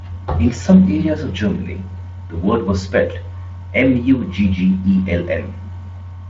In some areas of Germany, the word was spelled muggeln.